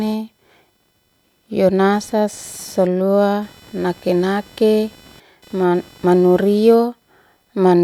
yonasa seloa nake nake man- manurio